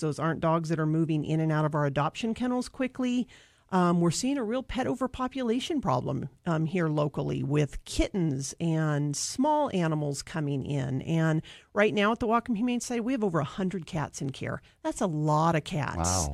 those aren't dogs that are moving in and out of our adoption kennels quickly. Um, we're seeing a real pet overpopulation problem um, here locally with kittens and small animals coming in. And right now at the Whatcom Humane Society, we have over 100 cats in care. That's a lot of cats. Wow.